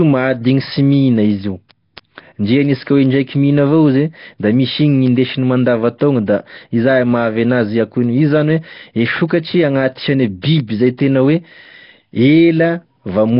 io mahadigny sy mihina izy io, ndre anisika hoe indraiky mihina avao izy e, da misy iny gnindesiny mandava-taogna da iza e mahavy an'azy akoinio izany hoe e sokatry agnaty isane biby zay tena hoe ela vao